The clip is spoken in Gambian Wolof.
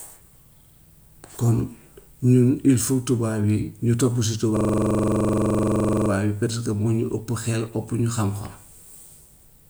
Kon ñun il faut tubaab yi ñu topp si tubaab yi parce que moo ñu ëpp xel ëpp ñu xam-xam